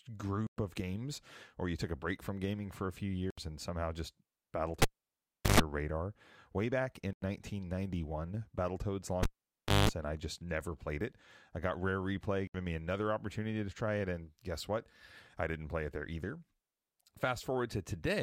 group of games, or you took a break from gaming for a few years and somehow just Battletoads your radar. Way back in 1991, Battletoads launched and I just never played it. I got Rare Replay giving me another opportunity to try it, and guess what? I didn't play it there either. Fast forward to today,